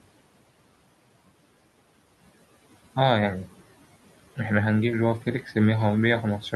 اه يعني احنا هنجيب اللي هو فيليكس 115